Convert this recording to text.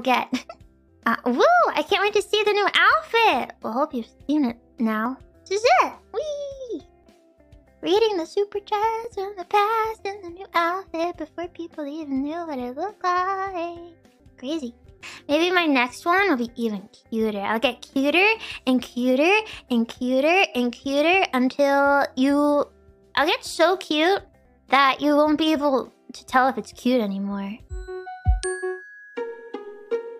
get. uh, woo! I can't wait to see the new outfit! Well, hope you've seen it now. This is it! Whee! Reading the super chats from the past and the new outfit before people even knew what it looked like. Crazy. Maybe my next one will be even cuter. I'll get cuter and cuter and cuter and cuter until you. I'll get so cute that you won't be able to tell if it's cute anymore.